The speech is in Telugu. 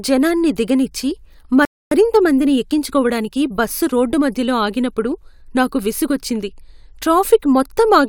జనాన్ని దిగనిచ్చి, మరింత మందిని ఎక్కించుకోవటానికి బస్సు రోడ్డు మధ్యలో ఆగినప్పుడు నాకు విసుగొచ్చింది. ట్రాఫిక్ మొత్తం